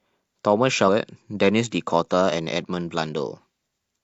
Thomas Shelford Denis D'Cotta and Edmund Blundell